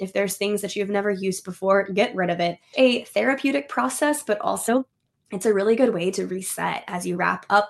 If there's things that you've never used before, get rid of it. a therapeutic process, but also it's a really good way to reset as you wrap up